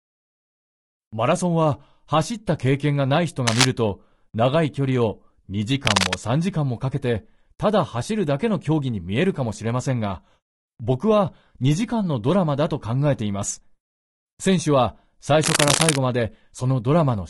マラソンは走った経験がない人が見ると長い距離を2時間も3時間もかけてただ走るだけの競技に見えるかもしれませんが僕は2時間のドラマだと考えています。選手は最初から最後までそのドラマの